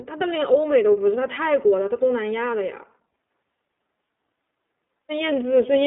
他的连欧美都不是，他泰国的，他东南亚的呀。孙燕姿，孙